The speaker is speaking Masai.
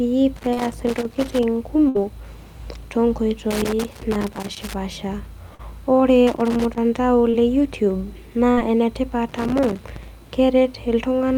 sii peaas intokitin kumok, toonkoitoi napaashipasha. Ore olmutandao le YouTube naa enetipat amu, keret iltung'ana